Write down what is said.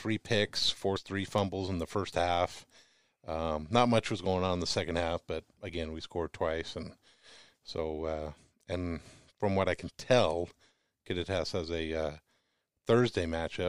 three picks, forced three fumbles in the first half. Um, not much was going on in the second half, but again, we scored twice, and so uh, and from what I can tell, Kittitas has a uh, Thursday matchup,